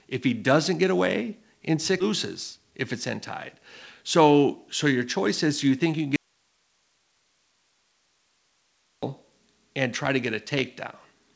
If he doesn't get away in six loses if it's end tied. So, so your choice is: do you think you can get and try to get a takedown?